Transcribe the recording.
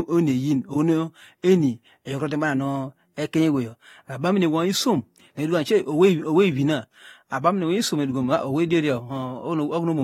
eyin ohonu eni eyokurotebanu ekenyeweiyo abameneno isom edukomam ohey owey oweyvina abamenewo isom medukomu oweydierio okunu omomununyo